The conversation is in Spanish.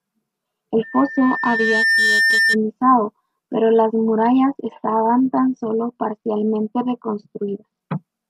El foso había sido profundizado pero las murallas estaban tan solo parcialmente reconstruidas.